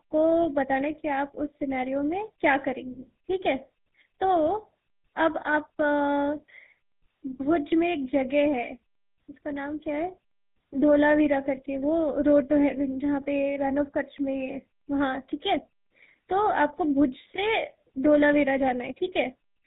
आपको बताना है कि आप उस सिनेरियो में क्या करेंगे ठीक है तो अब आप अ, भुज में एक जगह है उसका नाम क्या है धोलावीरा करके वो रोड तो है जहाँ पे रन ऑफ कच्छ में है वहाँ ठीक है तो आपको भुज से धोलावीरा जाना है ठीक है